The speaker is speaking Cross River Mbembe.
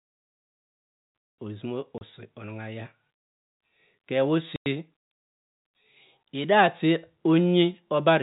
osima osi onong eya. kewo osi eden da cha onyi obari